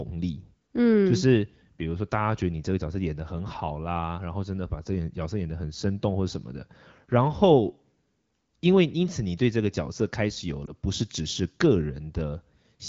红利，嗯，就是。比如说，大家觉得你这个角色演的很好啦，然后真的把这个角色演的很生动或者什么的，然后因为因此你对这个角色开始有了不是只是个人的